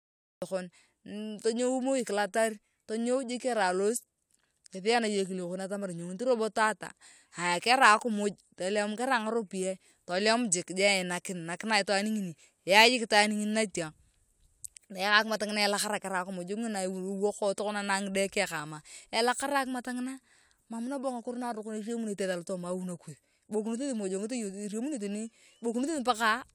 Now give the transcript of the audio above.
niajokon mmmm tonyou moi kilotar tonyou jik kerai alosit kithiyan yong ekile kon atamar enyounit robo tata aaya kerai akimuj tolem kerai ngaropiyae tolem jik jaaanaikin nakinae itwaan ngini yaaa jik itwaan ngini natiang yaaa akimat ngina elakara karai akimuj ngina ewooo ewoko tokona inaa ngide keng kaama alakara akimat ngina mam nabo ngakiro naaronok iriamunete eeth alotooma awi nakus iboikonothi eeth imojongete iriamuni yong teni ibuikothi eeth mpakaaa